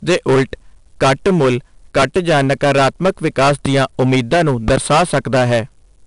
ਦੇ ਉਲਟ, ਘੱਟ ਮੁੱਲ ਘੱਟ ਜਾਂ ਨਕਾਰਾਤਮਕ ਵਿਕਾਸ ਦੀਆਂ ਉਮੀਦਾਂ ਨੂੰ ਦਰਸਾ ਸਕਦਾ ਹੈ।